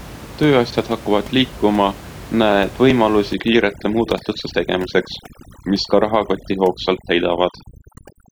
Tööasjad hakkavad liikuma, näed võimalusi kiirete muudatuste tegemiseks, mis ka rahakotti hoogsalt täidavad.